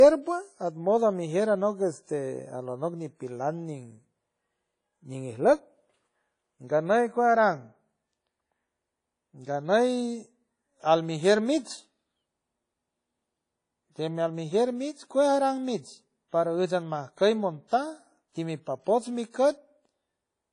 jier pues at modo amijier anok este alanock ñipelan ñi ñiguijleck ganey cuaj aran ganey almijier mich team almijier mich kuej aran mich par uchaj majkey montaj timipapots mi küt